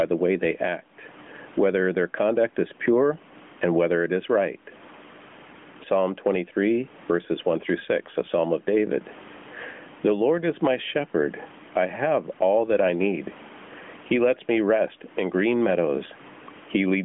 the way they act, whether their conduct is pure and whether it is right. Psalm 23, verses 1 through 6, a psalm of David. The Lord is my shepherd, I have all that I need. He lets me rest in green meadows. He leads